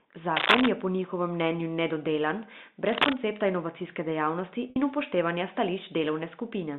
Zakon je po njihovem mnenju nedodelan, brez koncepta inovacijske dejavnosti in upoštevanja stališč delovne skupine.